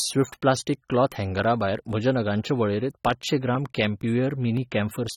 Swift plastic cloth हँगराभायर म्हज्या नगांचे वळेरेंत पांचशें ग्राम कॅम्प्युयर मिनी कॅम्फर